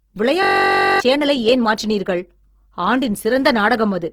விளையாட்டின் சேனலை ஏன் மாற்றினீர்கள்? ஆண்டின் சிறந்த நாடகம் அது!